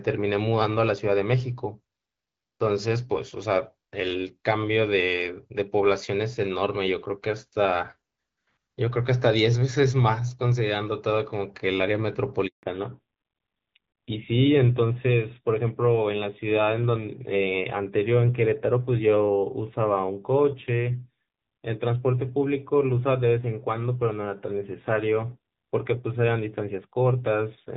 terminé mudando a la Ciudad de México. Entonces, pues, o sea, el cambio de, de población es enorme. Yo creo que hasta, yo creo que hasta 10 veces más considerando todo como que el área metropolitana. Y sí, entonces, por ejemplo, en la ciudad en donde, eh, anterior en Querétaro, pues yo usaba un coche. El transporte público lo usaba de vez en cuando, pero no era tan necesario, porque pues eran distancias cortas,